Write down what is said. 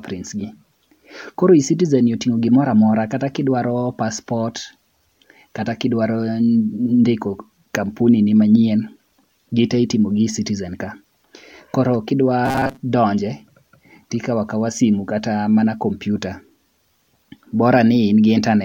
prints ni. Koro e-citizenni oting'o gimora mora kata kidwaro passport kata kidwaro ndiko kampunini manyien, gite itimo i e-citizen ka. Koro kidwa donje, tikawo akawa simu kata mana kompyuta, bora ni in gi internet,